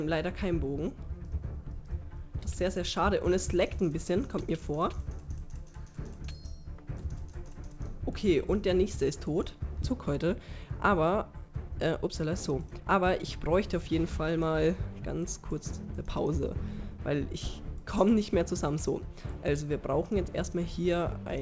haben leider keinen Bogen. Das ist sehr, sehr schade. Und es leckt ein bisschen, kommt mir vor. Okay, und der nächste ist tot. ruckzuck heute. Aber, äh, upsala, so. Aber ich bräuchte auf jeden Fall mal ganz kurz eine Pause, weil ich komme nicht mehr zusammen so. Also wir brauchen jetzt erstmal hier